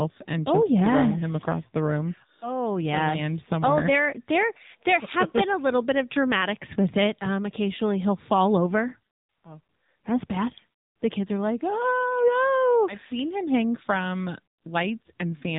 elf and oh, just oh, yes. thrown him across the room? Oh yeah, Oh, there, there, there have been a little bit of dramatics with it. Um, occasionally he'll fall over. Oh, that's bad. The kids are like, oh no. I've seen him hang from lights and fans